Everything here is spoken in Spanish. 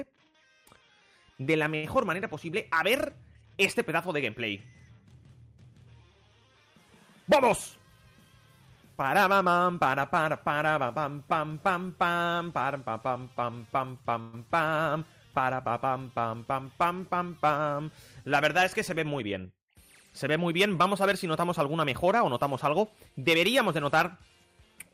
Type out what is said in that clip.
de la mejor manera posible a ver este pedazo de gameplay. ¡Vamos! Para pam para para para pam pam pam pam para pam pam pam pam La verdad es que se ve muy bien. Se ve muy bien. Vamos a ver si notamos alguna mejora o notamos algo. Deberíamos de notar